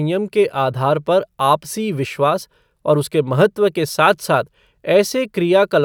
संयम के आधार पर आपसी विश्वास और उसके महत्व के साथ साथ ऐसे क्रियाकलापों